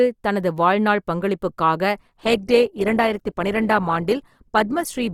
தனது வாழ்நாள் பங்களிப்புக்காக ஹெக்டே இரண்டாயிரத்து பன்னிரண்டாம் ஆண்டில் பத்மஸ்ரீ